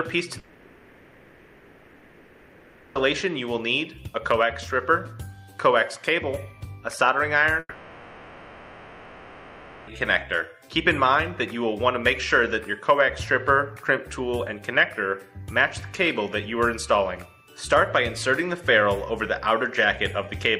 piece to installation you will need a coax stripper, coax cable, a soldering iron, connector. Keep in mind that you will want to make sure that your coax stripper, crimp tool, and connector match the cable that you are installing. Start by inserting the ferrule over the outer jacket of the cable.